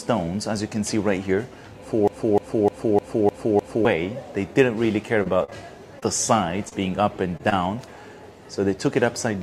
stones, as you can see right here, for way. They didn't really care about the sides being up and down. So they took it upside